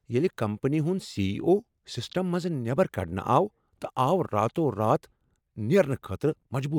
ییلِہ کمپنی ہُند سی ایی اٗو سسٹم منٛز نیبر کڈنہٕ آو تہٕ آو راتو رات نیرنہٕ خٲطرٕ آومجبور